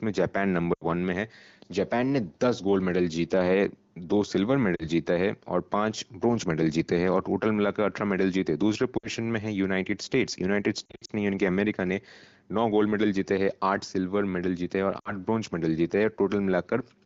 उसमें Japan number one में है जापान ने दस गोल्ड मेडल जीता है दो सिल्वर मेडल जीता है और पांच ब्रॉन्ज मेडल जीते हैं और टोटल मिलाकर अठारह मेडल जीते दूसरे पोजीशन में है यूनाइटेड स्टेट्स यूनाइटेड स्टेट्स ने यानी कि अमेरिका ने नौ गोल्ड मेडल जीते हैं आठ सिल्वर मेडल जीते हैं और आठ ब्रॉन्ज मेडल जीते हैं टोटल मिलाकर